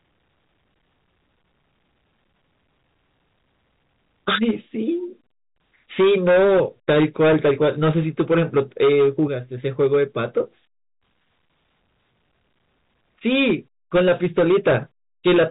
Ay, sí. Sí, no, tal cual, tal cual. No sé si tú, por ejemplo, eh, jugaste ese juego de patos. Sí, con la pistolita. Que la